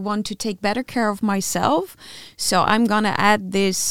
want to take better care of myself so i'm gonna add this